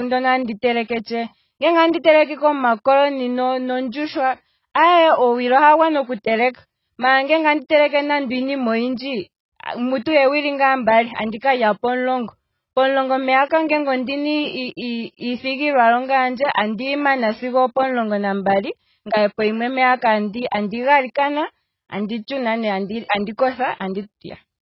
ndono andi teleke tshee, ngeenge andi teleke ike omakoloni nondjushwa, owili oha gwana oku teleka, maala ngele andi teleke nande iinima oyindji, mutu eewili ngaa mbali, andi kalya pomulongo, okuza pomulongo mpeya ka ngele ondina iithigilwa longa yandje, andiyi mana sigo opo mulongo nambali, ngaye pohimwe andi andi galikana, andi tshuna ne andi kotha, iyaa.